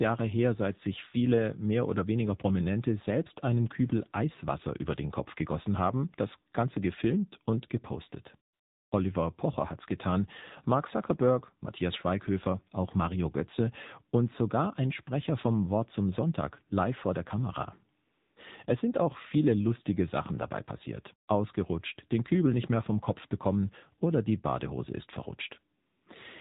Jahre her, seit sich viele mehr oder weniger Prominente selbst einen Kübel Eiswasser über den Kopf gegossen haben, das Ganze gefilmt und gepostet. Oliver Pocher hat's getan, Mark Zuckerberg, Matthias Schweighöfer, auch Mario Götze und sogar ein Sprecher vom Wort zum Sonntag live vor der Kamera. Es sind auch viele lustige Sachen dabei passiert. Ausgerutscht, den Kübel nicht mehr vom Kopf bekommen oder die Badehose ist verrutscht.